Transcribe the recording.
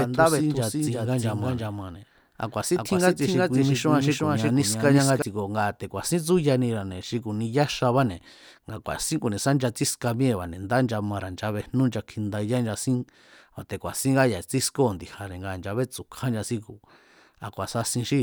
ndá betju sí, nchatsingá nchamane̱ a̱ ku̱a̱sín tjín ngátsi xi mixúan xí ku̱nia nískáñá ngátsi kioo̱ nga te̱ ku̱a̱sín tsúyanira̱ne̱ xi ku̱ni yá xabáne̱ nga ku̱a̱sín ku̱nisá nchatsíska míée̱ba̱ne̱ ndá nchamara̱ nchabéjñu nchakjindayá nchasín, a̱ te̱ ku̱a̱síngá ya̱a tsískóo̱ ndi̱ja̱ne̱ ngaa̱ nchabétsu̱ kjá nchasíku̱ a̱ ku̱a̱sasin xí